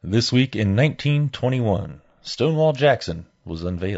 This week in 1921, Stonewall Jackson was unveiled.